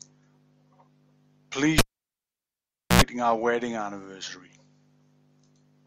Please celebrating our wedding anniversary